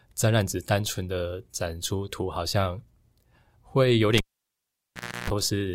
展览只单纯的展出图好像会有点都是